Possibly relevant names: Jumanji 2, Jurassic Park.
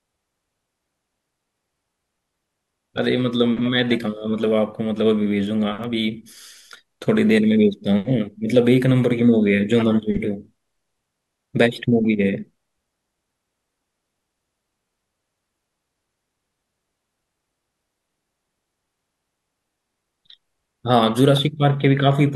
अरे मतलब मैं दिखाऊंगा मतलब आपको मतलब अभी भेजूंगा अभी थोड़ी देर में भेजता हूँ मतलब एक नंबर की मूवी है जुमंजी टू बेस्ट मूवी है हाँ जुरासिक पार्क के भी काफी